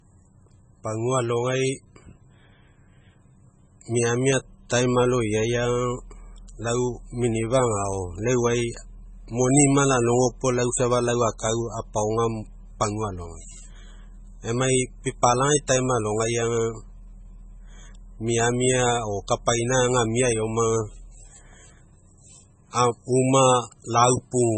Pagua aloagai miamia aloiaiga lau minifa'a agao, iau euai, moni ima lagolo puo, lau safa akau apaoga, pagua alogai. Emai pipalagai alogaiaga, miamia o kapaina gamra eomaga uma, laupugui,